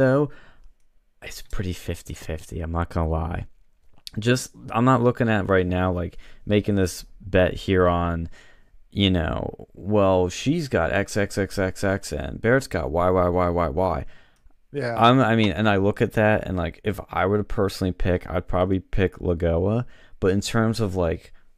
though it's pretty 50-50, I'm not gonna lie. Just I'm not looking at right now like making this bet here on, you know, well, she's got XXXXX and Barrett's got YYYYY. Yeah. I'm, I mean, and I look at that and like if I were to personally pick, I'd probably pick Lagoa but in terms of like